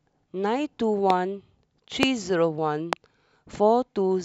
nine two one three zero one four two